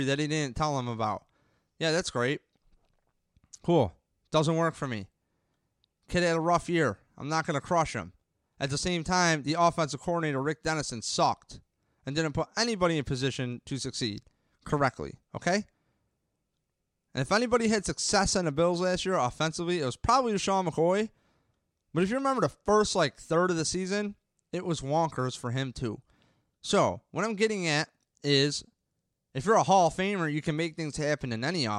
that he didn't tell him about. Yeah, that's great. Cool. Doesn't work for me. Kid had a rough year. I'm not going to crush him. At the same time, the offensive coordinator, Rick Dennison, sucked and didn't put anybody in position to succeed correctly, okay? And if anybody had success in the Bills last year offensively, it was probably Sean McCoy. But if you remember the first like third of the season, it was wonkers for him too. So what I'm getting at is if you're a Hall of Famer, you can make things happen in any